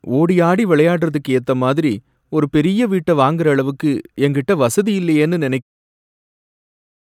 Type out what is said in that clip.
ஓடியாடி விளையாடுறதுக்கு ஏத்த மாதிரி ஒரு பெரிய வீட்ட வாங்குற அளவுக்கு என்கிட்ட வசதி இல்லையேன்னு நினைக்கிறப்ப வருத்தமா இருக்கு.